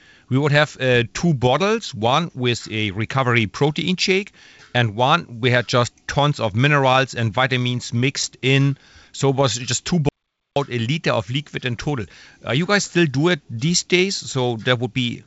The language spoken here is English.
we would have uh, two bottles, one with a recovery protein shake, and one we had just tons of minerals and vitamins mixed in. So it was just two bottles, about a liter of liquid in total. Uh, you guys still do it these days? So that would be